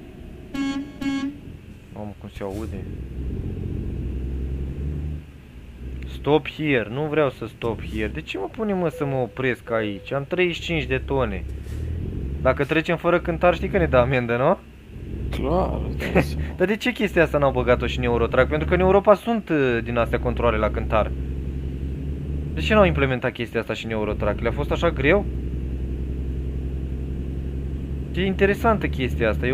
Mamă, cum se aude. Stop here. Nu vreau să stop here. De ce mă pune, mă, să mă opresc aici? Am 35 de tone. Dacă trecem fără cântar, știi că ne dă amendă, nu? Clar. Dar de ce chestia asta n-au băgat-o și în Eurotrack? Pentru că în Europa sunt uh, din astea controle la cântar. De ce n-au implementat chestia asta și în Eurotrack? Le-a fost așa greu? E interesantă chestia asta, e